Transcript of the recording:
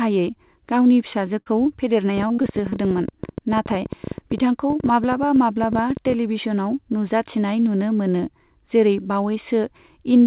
गाहायै गावनि फिसाजोखौ फेदेरनायाव गोसो होदोंमोन, नाथाय बिथांखौ माब्लाबा माब्लाबा टेलिभिजनाव नुजाथिनाय नुनो मोनो, जेरै बावयैसो